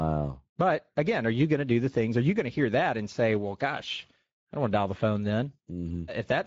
wow. But again, are you going to do the things? Are you going to hear that and say, well, gosh, I don't want to dial the phone then? Mm-hmm. If that